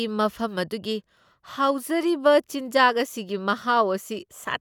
ꯃꯐꯝ ꯑꯗꯨꯒꯤ ꯍꯥꯎꯖꯔꯤꯕ ꯆꯤꯟꯖꯥꯛ ꯑꯁꯤꯒꯤ ꯃꯍꯥꯎ ꯑꯁꯤ